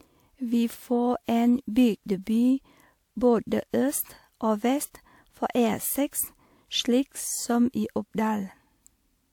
Vi får en bygdeby både øst og vest for E6, slik som i Oppdal.